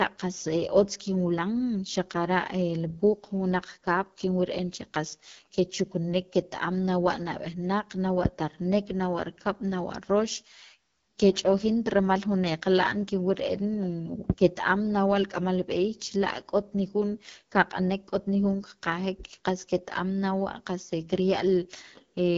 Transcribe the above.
qas otz kinwilan, xaqara' el puuq wunaq kaab' kinwil re'en che qas kechuknek ket- am nawa' nab'ejnaq, nawa' tarnek, nawa' kab' nawa' roox kech'ojint rimal jun eqla'n kinwil re'en ket- am nawa' li k'amal b'eey k'ot nijun kaq'anek k'ot nijun kaq'anek, k'ot nijun kiq'ajek qas ket- am nawa' qas kirya'